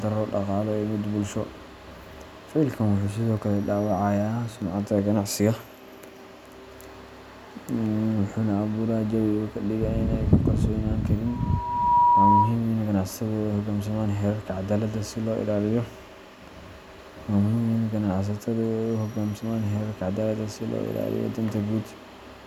dhaqaale iyo mid bulsho. Ficilkan wuxuu sidoo kale dhaawacayaa sumcadda ganacsiga, wuxuuna abuuraa jawi suuqa ka dhiga mid aan lagu kalsoonaan karin. Waa muhiim in ganacsatadu u hoggaansamaan xeerarka caddaaladda si loo ilaaliyo danta guud